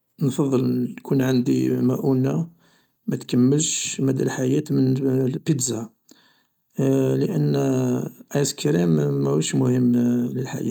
نفضل يكون عندي مؤونة متكملش مدى الحياة من لبيتزا لأن ايسكريم ماهوش مهم للحياة